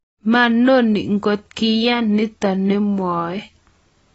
manoni ngot kiayan nito ne mwoe